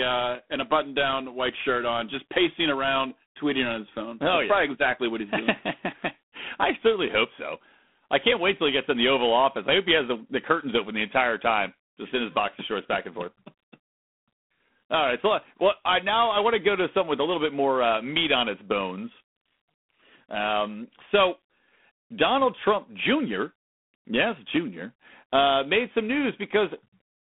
uh, and a button down white shirt on, just pacing around, tweeting on his phone. Oh, That's yeah. probably exactly what he's doing. I certainly hope so. I can't wait till he gets in the Oval Office. I hope he has the, the curtains open the entire time, just in his of shorts back and forth. All right. So, well, I now I want to go to something with a little bit more uh, meat on its bones. Um, so Donald Trump Jr. Yes, Jr. Uh, made some news because